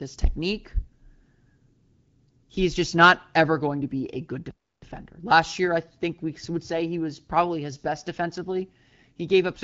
his technique, he's just not ever going to be a good defender. Last year, I think we would say he was probably his best defensively. He gave up